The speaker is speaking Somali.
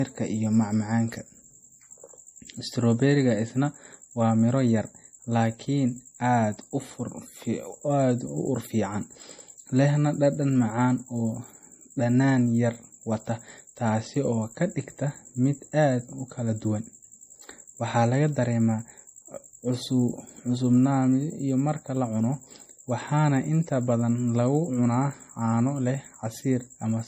iyo macmacaanka. strawberry ga isna waa miro yaryar, laakiin aad u ur fiican, lehna dhadhan macaan oo dhanaan yar wata taasoo ka dhigta mid aad u kala duwan. Waxaa laga dareemaa cusubaanimo marka la cuno, waxaana inta badan lagu cunaa caano leh, casiir, ama